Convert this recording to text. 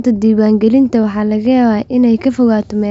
diiwaangelinta waxaa laga yaabaa inay ka fogaato